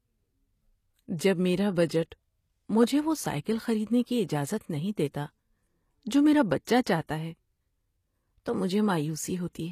جب میرا بجٹ مجھے وہ سائیکل خریدنے کی اجازت نہیں دیتا جو میرا بچہ چاہتا ہے تو مجھے مایوسی ہوتی